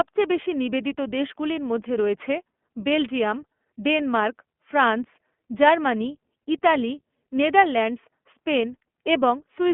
সবচেয়ে বেশি নিবেদিত দেশগুলির মধ্যে রয়েছে Belgium, Denmark, France, Germany, Italy, Netherlands, Spain এবং